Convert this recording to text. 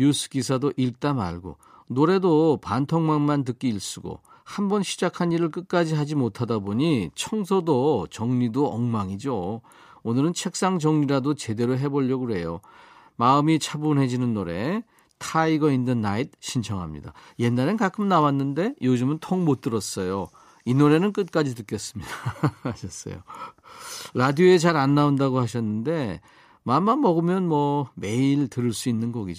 뉴스 기사도 읽다 말고 노래도 반통망만 듣기 일쑤고 한번 시작한 일을 끝까지 하지 못하다 보니 청소도 정리도 엉망이죠. 오늘은 책상 정리라도 제대로 해보려고 그래요. 마음이 차분해지는 노래 타이거 인 더나이트 신청합니다. 옛날엔 가끔 나왔는데 요즘은 통 못 들었어요. 이 노래는 끝까지 듣겠습니다. 하셨어요. 라디오에 잘 안 나온다고 하셨는데 마음만 먹으면 뭐 매일 들을 수 있는 곡이죠.